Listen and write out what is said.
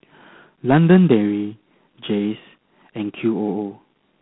London Dairy Jays and Q O O